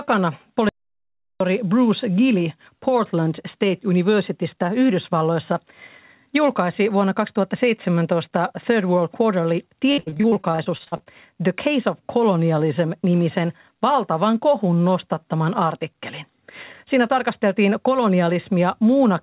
takana politiikan professori Bruce Gilly Portland State Universitystä Yhdysvalloissa – julkaisi vuonna 2017 Third World Quarterly tiedejulkaisussa The Case of Colonialism-nimisen valtavan kohun nostattaman artikkelin. Siinä tarkasteltiin kolonialismia muunakin